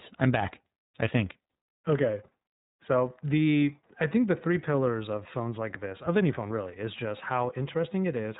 I'm back. I think. Okay. So the I think the three pillars of phones like this, of any phone really, is just how interesting it is,